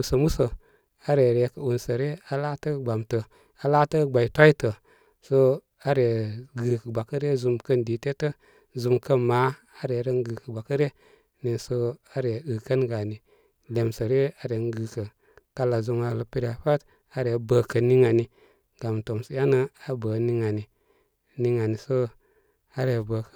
usə músə aa re re kə únsə ryə aa laakəgə gbamtə, aa laatəgə gbay twitə sə aa re gɨ kə gba kə ryə zum kən di tétə zum, kən maa aa re ren gɨkə gbakə rya niisə aa re ikənəgə ani lemsə ryə aa ren gɨkə kala zum malə pirya pat, aa re bə kən ən nin ani, gam tomsə énə abə an niŋani, niŋ ani so are bə kə.